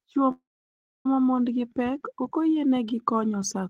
Chuo ma mondgi pek ok oyienegi konyo sa